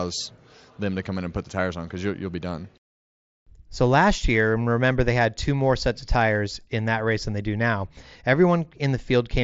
allows them to come in and put the tires on because you'll, you'll be done. So last year, and remember they had two more sets of tires in that race than they do now. Everyone in the field came